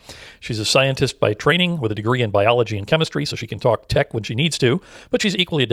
She's a scientist by training with a degree in biology and chemistry, so she can talk tech when she needs to, but she's equally